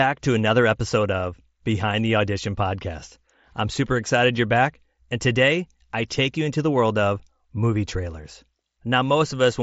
back to another episode of Behind the Audition Podcast. I'm super excited you're back, and today I take you into the world of movie trailers. Now, most of us, when